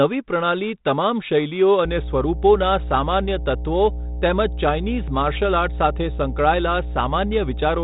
નવી પ્રણાલી તમામ શૈલીઓ અને સ્વરૂપોના સામાન્ય તત્ત્વો તેમજ ચાઈનીઝ માર્શલ આર્ટ સાથે સંકળાયેલા સામાન્ય વિચારોને